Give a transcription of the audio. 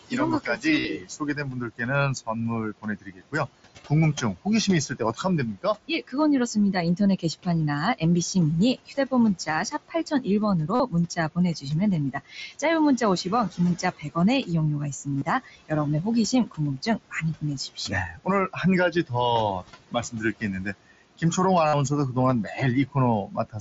이런, 이런 것까지. 것까지 소개된 분들께는 선물 보내드리겠고요. 궁금증, 호기심이 있을 때 어떻게 하면 됩니까? 예, 그건 이렇습니다. 인터넷 게시판이나 MBC 미니 휴대폰 문자 샵 8001번으로 문자 보내주시면 됩니다. 짧은 문자 50원, 긴 문자 100원의 이용료가 있습니다. 여러분의 호기심, 궁금증 많이 보내주십시오. 네, 오늘 한 가지 더 말씀드릴 게 있는데 김초롱 아나운서가 그동안 매일 이 코너